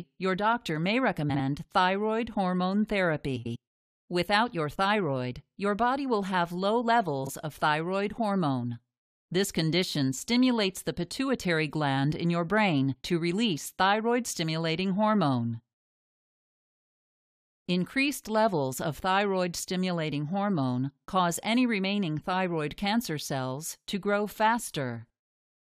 your doctor may recommend thyroid hormone therapy. Without your thyroid, your body will have low levels of thyroid hormone. This condition stimulates the pituitary gland in your brain to release thyroid stimulating hormone. Increased levels of thyroid stimulating hormone cause any remaining thyroid cancer cells to grow faster.